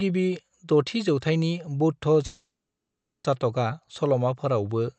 6थि जौथाइनि बौद्ध जात'का सल'माफोरावबो